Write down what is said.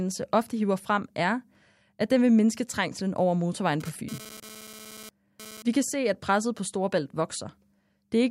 ofte hiver frem, er, at den vil mindske trængslen over motorvejen på Fyn. Vi kan se, at presset på Storebælt vokser. Det er ikke